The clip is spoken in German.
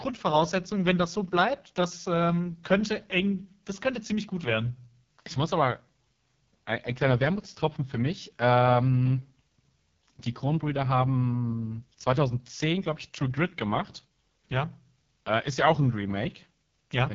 Grundvoraussetzungen, wenn das so bleibt, das ähm, könnte eng, das könnte ziemlich gut werden. Ich muss aber ein, ein kleiner Wermutstropfen für mich. Ähm, die Kronbrüder haben 2010, glaube ich, True Grit gemacht. Ja. Äh, ist ja auch ein Remake. Ja. Wenn